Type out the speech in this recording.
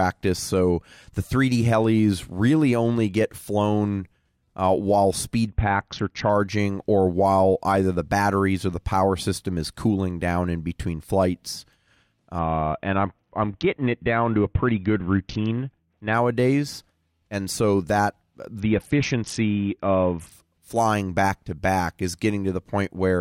practice. So the 3D helis really only get flown uh, while speed packs are charging or while either the batteries or the power system is cooling down in between flights. Uh, and I'm I'm getting it down to a pretty good routine nowadays, and so that the efficiency of flying back to back is getting to the point where